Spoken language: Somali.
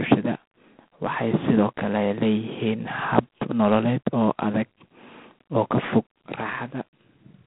bulshada. Waxay sidoo kale leeyihiin hab nololeed oo adag oo ka fog raaxada,